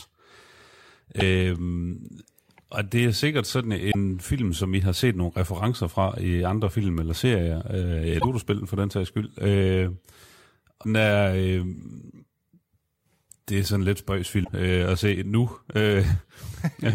Øh, og det er sikkert sådan en film, som I har set nogle referencer fra i andre film eller serier, øh, eller computerspil for den sags skyld. Øh, den er... Øh, det er sådan en lidt spøjs film øh, at se nu. Øh,